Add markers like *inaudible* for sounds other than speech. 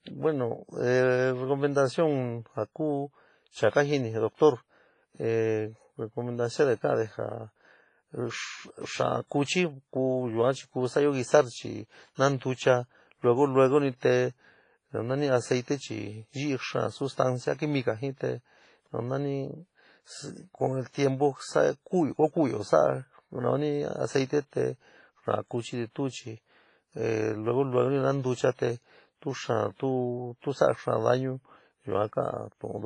Bueno, *hesitation* renumeración, ja kuu chaa kajini doctor ee examen daidai de kedale ja yala kochii kuu yuu kuu sadyo guisar chii mandacha lenyo, lungoni te io nani aaite chii yií xda settara. Quinmitaa jir te na nani (continuo) tiempo saa kuu kuuvo saa aaite te xoo kochii chii tu chii lugo, lugoni? Mandacha te tu xaa tu tu saá xaa dañu yua ka´a tu